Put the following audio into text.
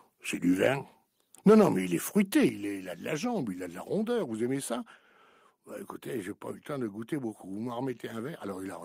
c'est du vin. Non, non, mais il est fruité, il, est, a de la jambe, il a de la rondeur, vous aimez ça bah, Écoutez, j'ai pas eu le temps de goûter beaucoup. Vous m'en remettez un verre Alors il a